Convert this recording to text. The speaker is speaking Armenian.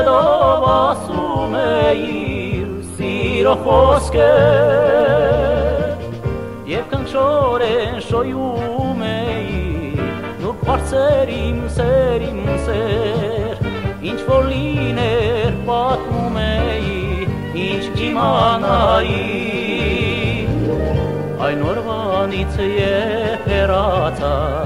սրդով ասում էի սիրո խոսքեր, Եվ կնչորեն շոյում էի դուր պարցեր իմ սեր, իմ սեր, ինչ որ լիներ պատմում էի, ինչ կիմանայի, այն օրվանից է հերացար